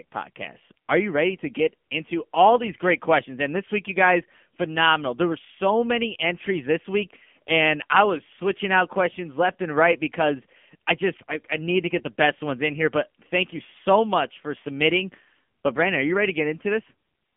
podcast. Are you ready to get into all these great questions? And this week, you guys, phenomenal. There were so many entries this week, and I was switching out questions left and right because I just I, I need to get the best ones in here. But thank you so much for submitting. But Brandon, are you ready to get into this?